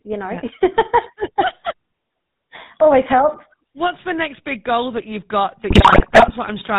you know, yeah. always helps. What's the next big goal that you've got that you're like, that's what I'm striving